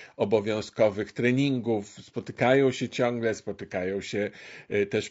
obowiązkowych treningów, spotykają się ciągle, spotykają się y, też